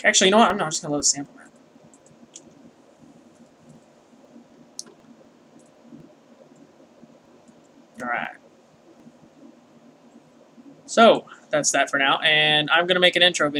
Actually, you know what? I'm, not, I'm just going to load a sample map. Alright. So, that's that for now, and I'm going to make an intro